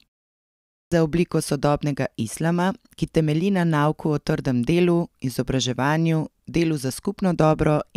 za obliko sodobnega islama, ki temelji na nauku o trdem delu, izobraževanju, delu za skupno dobro